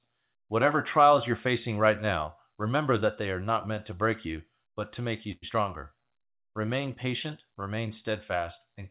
whatever trials you're facing right now, remember that they are not meant to break you, but to make you stronger. Remain patient, remain steadfast, and